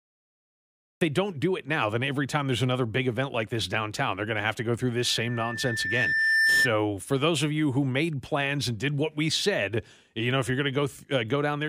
they don't do it now, then every time there's another big event like this downtown, they're going to have to go through this same nonsense again. So, for those of you who made plans and did what we said, you know, if you're going to go th- uh, go down there,